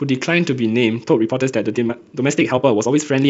declined to be named told reporters that the domestic helper was always friendly